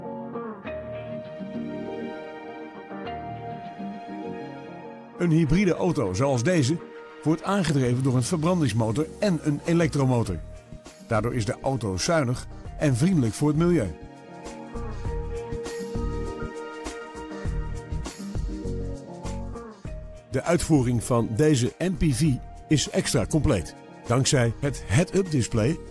Een hybride auto zoals deze wordt aangedreven door een verbrandingsmotor en een elektromotor. Daardoor is de auto zuinig en vriendelijk voor het milieu. De uitvoering van deze MPV is extra compleet. Dankzij het head-up display,